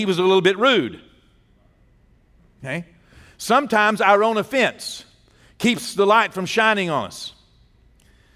was a little bit rude. Okay? Sometimes our own offense keeps the light from shining on us.